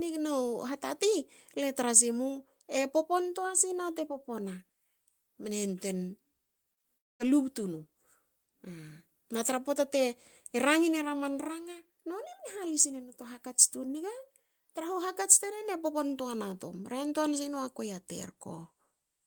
haniga a hatati. le tra simu. e popontoa sne te popona. mne yantuein lubtu nu. Na tra poata te rangin era man ranga. mne hali sinenu tu hakats tu niga traha u hakats taren e popotoana na tun. hre ntoa nu a kuei a terko.